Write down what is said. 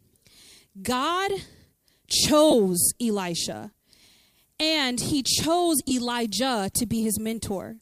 God chose Elisha and he chose Elijah to be his mentor.